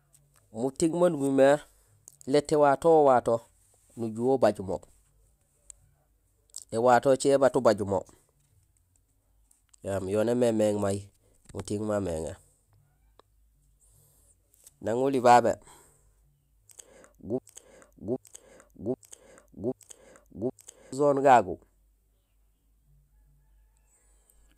muting maan umimé léét éwato wato nujuwé ubaaj mo, éwato écé maat ubaaj mo, éém yo némémééŋ may muting maméŋé. Nang oli babé, gumobay jaune gagu,